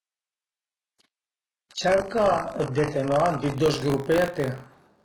Cerca dete n'andi, dëzgrupete